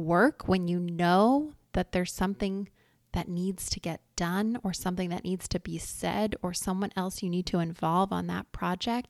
work when you know that there's something that needs to get done or something that needs to be said or someone else you need to involve on that project,